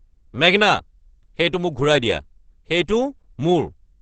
মেঘনা, সেইটো মোক ঘূৰাই দিয়া। সেইটো মোৰ!